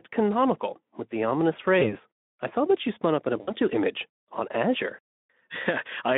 Canonical with the ominous phrase, I saw that you spun up an Ubuntu image on Azure. I